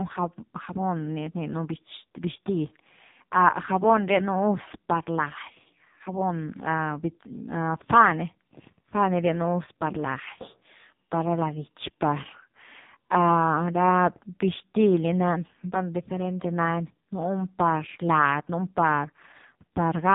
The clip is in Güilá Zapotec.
jab, jabon ni rninu bitxtil, jabon rieñnu gus par lady, jabon, fá ni-fá ni rieñnú gus par lady par ra ladich par, ra bixtil ni nan, bal diferente nani nun par lady nun par, par